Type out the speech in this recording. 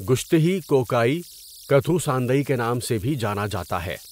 گُشتھی کو کائی کتھو ساندئی کے نام سے بھی جانا جاتا ہے۔